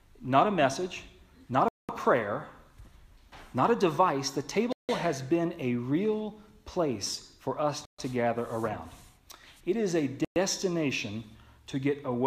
not a message, not a prayer, not a device. The table has been a real place for us to gather around. It is a destination to get